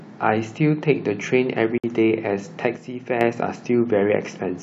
I still take the train every day as taxi fares are still very expensive